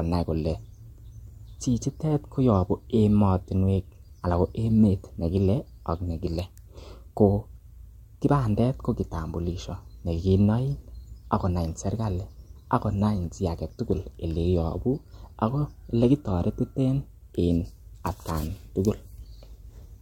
konai kole chichitet koyobu emet nekile ak nekile ko kipandet ko kitambulisho nikinoin ak konai serkalit ak konain chi age tugul ole iyobu ak olekitoretiten en atkan tugul.